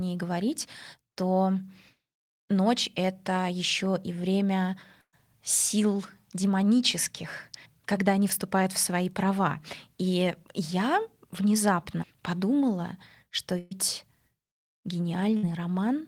ней говорить, то ночь — это еще и время сил демонических, когда они вступают в свои права. И я внезапно подумала, что ведь гениальный роман